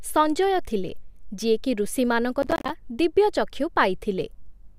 ସଞ୍ଜୟ ଥିଲେ, ଯିଏକି ଋଷିମାନଙ୍କ ଦ୍ୱାରା ଦିବ୍ୟଚକ୍ଷୁ ପାଇଥିଲେ ।